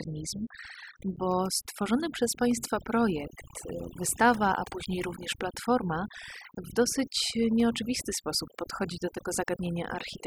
modernizm, bo stworzony przez Państwa projekt, y, wystawa, a później również platforma, w dosyć nieoczywisty sposób podchodzi do tego zagadnienia